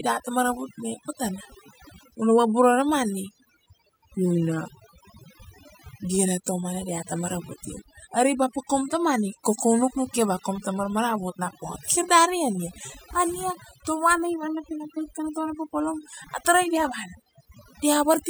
data maravut me patana. U na vabura ra money pi u na gire ta u mana dia ta maravut u, ari ba pa kaum ta money koko u nuknukia ba kaum ta marmaravut na pot. Kir dari ania, ania ta vuana i vana pi na pait kana ta vana papalum, a tarai dia vana, dia varting